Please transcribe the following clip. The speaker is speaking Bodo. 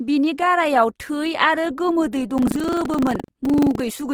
बिनि गारायाव थै आरो गोमोदै दंजोबोमोन मुगै